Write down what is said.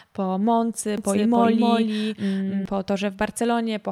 po Moncy, po Imoli, mm, po torze w Barcelonie, po